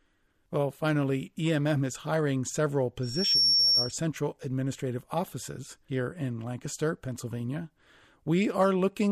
Well, finally, EMM is hiring several positions at our central administrative offices here in Lancaster, Pennsylvania. We are looking